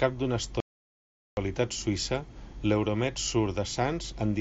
cap d'una estona, puntualitat suïssa, l'Euromed surt de Sants en